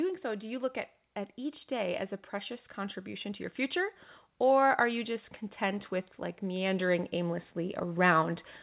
doing so, do you look at, at each day as a precious contribution to your future? Or are you just content with like meandering aimlessly around